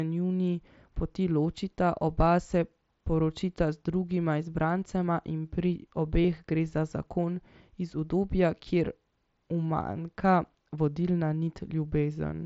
njuni poti ločita, oba se poročita z drugima izbrancema in pri obeh gre za zakon iz udobja, kjer umanjka vodilna nit, ljubezen.